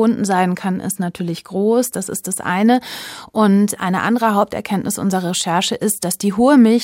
verbunden sein kann, ist natürlich groß. Das ist das eine. Und eine andere Haupterkenntnis unserer Recherche ist, dass die hohe